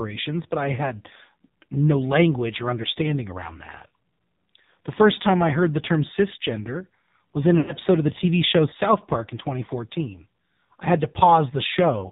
operations, but I had no language or understanding around that. The first time I heard the term cisgender was in episode of the TV show South Park in 2014. I had to pause the show